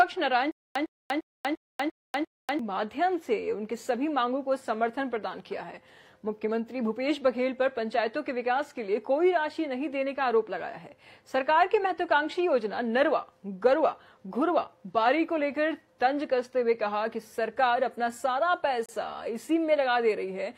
नारायण माध्यम से उनकी सभी मांगों को समर्थन प्रदान किया है मुख्यमंत्री भूपेश बघेल पर पंचायतों के विकास के लिए कोई राशि नहीं देने का आरोप लगाया है सरकार की महत्वाकांक्षी योजना नरवा गरुआ घुरवा बारी को लेकर तंज कसते हुए कहा कि सरकार अपना सारा पैसा इसी में लगा दे रही है